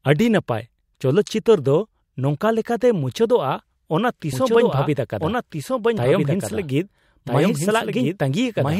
ᱟᱹᱰᱤ ᱱᱟᱯᱟᱭ! ᱪᱚᱞᱚᱛ ᱪᱤᱛᱟᱹᱨ ᱫᱚ ᱱᱚᱝᱠᱟ ᱞᱮᱠᱟᱛᱮ ᱢᱩᱪᱟᱹᱫᱚᱜᱼᱟ ᱚᱱᱟ ᱛᱤᱥᱦᱚᱸ ᱵᱟᱹᱧ ᱵᱷᱟᱹᱵᱤᱛ ᱟᱠᱟᱫᱟ ᱾ ᱛᱟᱭᱚᱢ ᱦᱤᱸᱥ ᱞᱟᱹᱜᱤᱫ ᱢᱟᱹᱦᱤᱨ ᱥᱟᱞᱟᱜᱤᱧ ᱛᱟᱹᱜᱤ ᱟᱠᱟᱫᱟ ᱾